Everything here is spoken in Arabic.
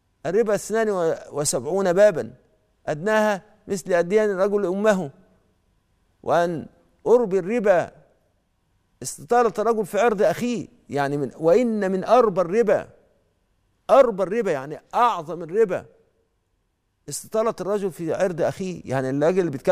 الربا اثنان وسبعون بابا أدناها مثل أديان الرجل أمه وأن أربي الربا استطالة الرجل في عرض أخيه يعني من وإن من أربى الربا أربى الربا يعني أعظم الربا استطالة الرجل في عرض أخيه يعني الراجل اللي بيتكلم